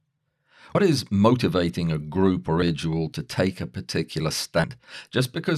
What is motivating a group or individual to take a particular stand? Just because